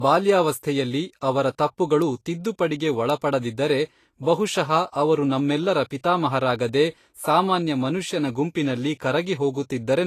ಬಾಲ್ಯಾವಸ್ಥೆಯಲ್ಲಿ ಅವರ ತಪ್ಪುಗಳು ತಿದ್ದುಪಡಿಗೆ ಒಳಪಡದಿದ್ದರೆ, ಬಹುಶಃ ಅವರು ನಮ್ಮೆಲ್ಲರ ಪೀತಾಮಹಾರಾಗದೆ ಸಾಮಾನ್ಯ ಮನುಷ್ಯನ ಗುಂಪಿನಲ್ಲಿ ಕರಗಿ ಹೋಗುತ್ತಿದ್ದರೆನ್ನಬಹುದು.